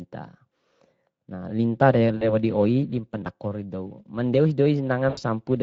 linta. Nah, linta re rewo di oi dimpandako re dou, mandeu si di oi nanga sampude,